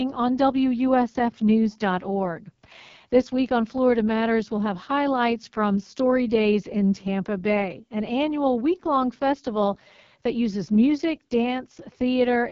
on wusfnews.org. This week on Florida Matters we'll have highlights from Story Days in Tampa Bay, an annual week-long festival that uses music, dance, theater,